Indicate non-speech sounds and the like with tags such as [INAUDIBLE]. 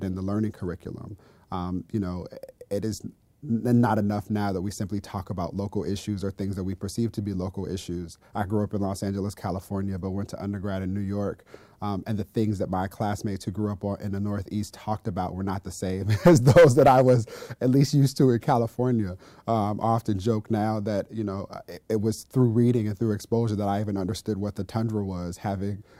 in the learning curriculum. Um, you know, it is and not enough now that we simply talk about local issues or things that we perceive to be local issues. I grew up in Los Angeles, California, but went to undergrad in New York. Um, and the things that my classmates who grew up in the Northeast talked about were not the same [LAUGHS] as those that I was at least used to in California. Um, I often joke now that you know uh, it, it, was through reading and through exposure that I even understood what the tundra was, having